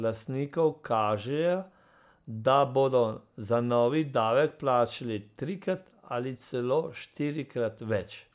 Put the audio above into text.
lastnikov kažejo, da bodo za novi davek plačali trikrat ali celo štirikrat več.